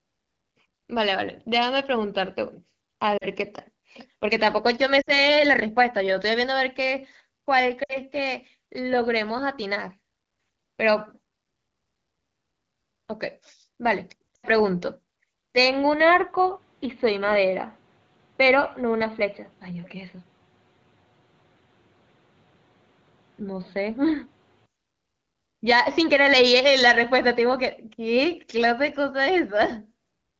Vale, vale, déjame preguntarte uno, a ver qué tal. Porque tampoco yo me sé la respuesta, yo estoy viendo a ver qué, cuál crees que logremos atinar, pero Ok, vale, te pregunto. Tengo un arco y soy madera, pero no una flecha. Ay, Dios, ¿qué es eso? No sé. Ya sin querer leí eh, la respuesta, Tengo que, ¿qué clase de cosa es esa?